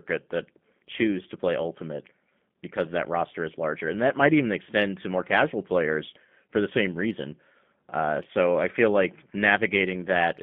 circuit, that choose to play Ultimate because that roster is larger, and that might even extend to more casual players for the same reason. Uh, so I feel like navigating that